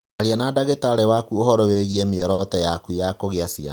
Aria na ndagĩtarĩ waku ũhoro wĩgiĩ mĩoroto yaku ya kũgĩa ciana.